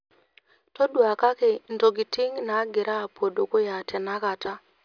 toduakaki intokiting' naagira aapo dukuya tenakata